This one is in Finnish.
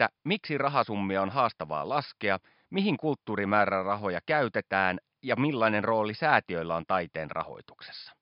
miksi rahasummia on haastavaa laskea, mihin kulttuurimäärärahoja käytetään ja millainen rooli säätiöillä on taiteen rahoituksessa.